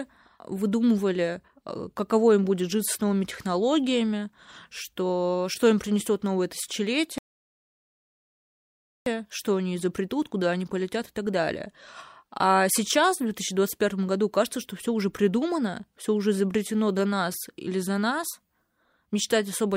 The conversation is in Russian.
выдумывали Э, каково им будет жить с новыми технологиями, что, что им принесет новое тысячелетие, что они изобретут, куда они полетят и так далее. А сейчас, в 2021 году, кажется, что все уже придумано, все уже изобретено до нас или за нас. Мечтать особо